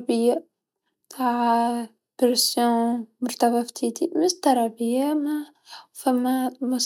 الطربيه تع مش طربيه ما فما